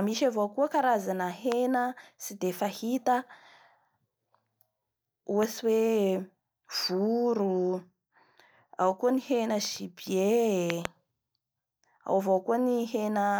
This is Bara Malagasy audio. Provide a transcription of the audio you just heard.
ny tena sakafo hoanin'ny